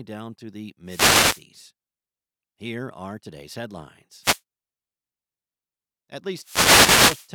down to the mid 50s. Here are today's headlines. At least 10 North